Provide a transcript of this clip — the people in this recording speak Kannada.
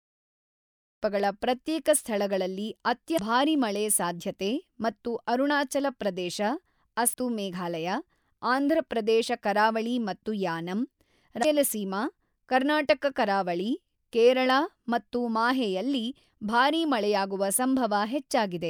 ನಿಕೋಬಾರ್ ದ್ವೀಪಗಳ ಪ್ರತ್ಯೇಕ ಸ್ಥಳಗಳಲ್ಲಿ ಅತ್ಯಂತ ಭಾರಿ ಮಳೆ ಸಾಧ್ಯತೆ ಮತ್ತು ಅರುಣಾಚಲ ಪ್ರದೇಶ, ಮತ್ತು ಮೇಘಾಲಯ, ಆಂಧ್ರ ಪ್ರದೇಶ ಕರಾವಳಿ ಮತ್ತು ಯಾನಂ, ರಾಯಲಸೀಮ, ಕರ್ನಾಟಕ ಕರಾವಳಿ, ಕೇರಳ ಮತ್ತು ಮಾಹೆಯಲ್ಲಿ ಭಾರಿ ಮಳೆಯಾಗುವ ಸಂಭವ ಹೆಚ್ಚಾಗಿದೆ.